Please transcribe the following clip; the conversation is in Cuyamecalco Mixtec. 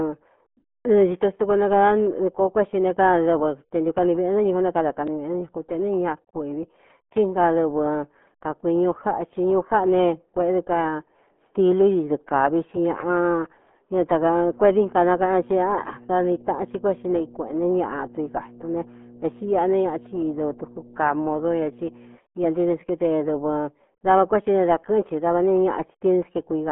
ɨɨ chitotuku ne kadadukōo kuéꞌxi ne ká dɨvɨ te ntiukani vēꞌe ntɨ́ ñuu né kada kaꞌni viꞌi nɨ́ ñukutēꞌne ña kuīvi thí nga dɨvɨ kakuiñu jáꞌa xhi ñuu jáꞌa ne kueꞌe dɨ ka stilú i dɨɨkā vi xi ñꞌa ña akuꞌedi n ka nakaꞌa ña hi da ni taꞌan xi kuéꞌxi ne ikueꞌen né ñaꞌa tuvi gāstu ne vēxi iꞌa ne ñaꞌachi ido tuku kaa modo ña í ia ntiden sete dɨvɨn dava kué ti ne da kɨ̄ꞌɨn chi dava ni ñaꞌaxhi tini s ke kui